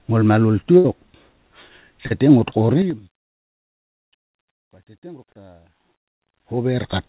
ngolmialol tiok. Tete ngot korim. Okei tete ngrokta hover kat